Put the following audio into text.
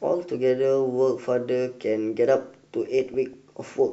altogether work father can get up to eight weeks off work